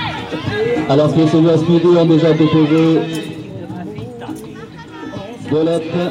Alors que les là ont déjà déposé de lettres.